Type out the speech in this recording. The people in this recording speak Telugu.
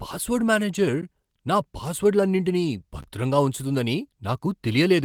పాస్వర్డ్ మేనేజర్ నా పాస్వర్డ్లన్నింటినీ భద్రంగా ఉంచుతుందని నాకు తెలియలేదు.